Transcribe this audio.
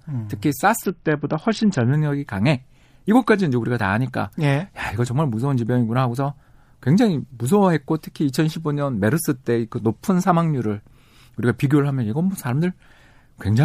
음. 특히 사스 때보다 훨씬 전능력이 강해. 이것까지는 이제 우리가 다 아니까 예. 야 이거 정말 무서운 질병이구나 하고서 굉장히 무서워했고 특히 2015년 메르스 때 그 높은 사망률을 우리가 비교를 하면 이건 뭐 사람들 굉장히